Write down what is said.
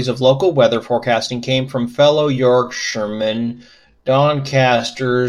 of local weather forecasting came from fellow Yorkshireman, Doncaster's